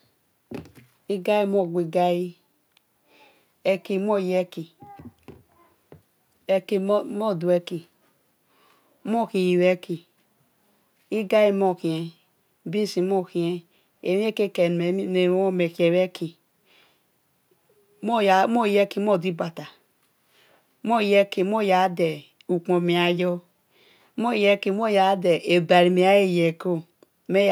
igui men gui gai ekimon ye ki mondueki montue mhi bheki emhi kike mon khie beansi mon khien mon ye ki modi bata mon-yeki monya du ukpon nime yan yor-mon yeki mon-ya deba nime yan le yeko meh